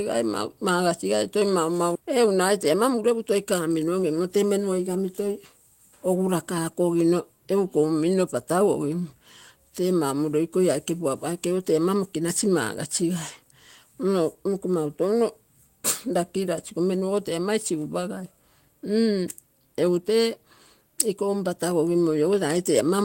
magasitoi maumau e um nagai te ama mureugu kaminogim, mmo te manu oigami to ogulakakogino egu iko um minno patagogim. Te moumolilo ikoi aike aikego te ama mokinasi magasigai. Iko mau touno lakilasi iko menu ogo te ama isigupagai u-egu te iko um patagogimoi ogo egu tee ama